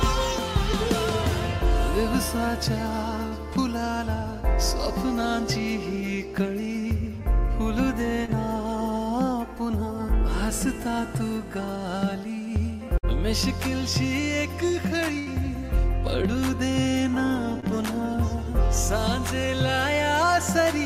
साचा फुलाला स्वप्नांची ही कळी फुलू देना पुन्हा हसता तू गाली मिश्किल एक खळी पडू देना पुन्हा सांजे लाया